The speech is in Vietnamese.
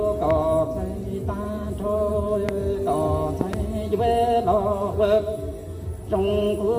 cò thấy ta trôi cò thấy vế lo vớt trong